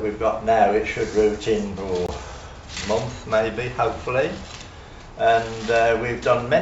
we've got now, it should root in, oh, month maybe, hopefully. And uh, we've done many